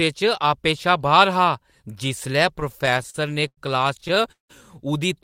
च आपे शा बाह्‌र हा जिसलै प्रोफैस्सर ने क्लासा च उʼदी